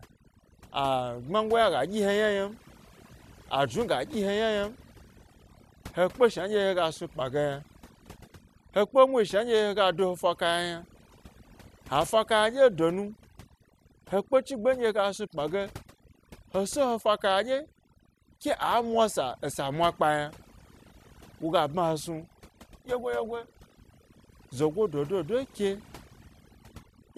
a gbnan goyna ga dyi hne yna ynan, ajnu ga ɗyi he yna ynan he kpa shua nɗye hega snu pma ge yna he kpe muhni shna nɗye hega do hefa ka yna yna hafa kayna ɗye do nu, he kpe chi gbe nɗye hega snu pma ge he so hefa kayna oyi a mwasa, esa mwakpa yna, woga bma he snu dyegoe ɗyego1. Zogo ke